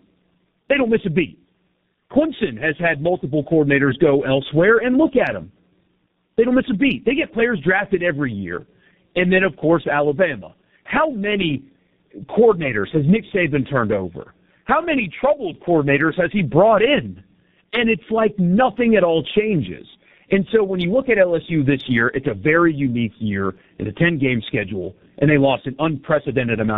They don't miss a beat. Clemson has had multiple coordinators go elsewhere, and look at them. They don't miss a beat. They get players drafted every year. And then, of course, Alabama. How many coordinators has Nick Saban turned over? How many troubled coordinators has he brought in? And it's like nothing at all changes. And so when you look at LSU this year, it's a very unique year in a 10 game schedule, and they lost an unprecedented amount